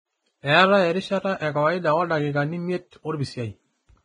Eeta erishata ekawaida ooldakikani imiet orpisiai.